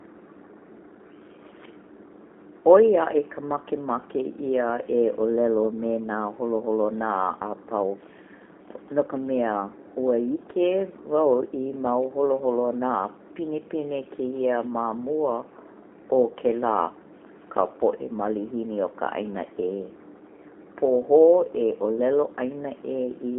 Oi aʻe ka makemake ʻia e ʻōlelo me nā holoholonā apau no ka mea, ua ʻike wau i mau holoholonā pinepine kēia mamua o kēlā- ka poʻe malihini o ka ʻaina ʻe. Pohō e ʻōlelo ʻaina ʻe